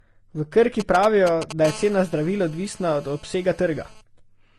V Krki pravijo, da je cena zdravil odvisna od obsega trga!